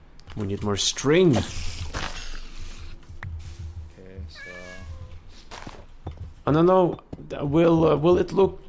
We need more string. I don't know. Will uh, will it look